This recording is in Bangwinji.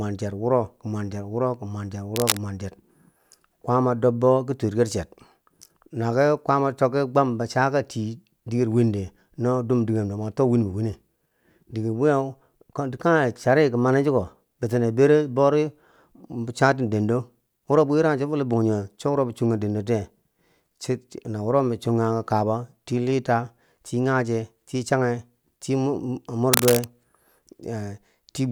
mwon cher, wuro ki mwan cher wuro ki mwan cher, wuro ki mwon cher, kwaama dobbo ki tiyer ker cher naki kwaama takki gwam ba cha, ka ti diker wimdi no dun dikem ba mnwo to wim bi wine, dike bwi yeu kange chari ken mani choko bitine bereu bori chaten dondo, waro bim wi chiko lo banjoge cho wurobi chun ka den ben tiyeu, wuro mi cham kange ki kabaa ti lita, ti gyache, ti channge, ti mud- mudduwe, aa ti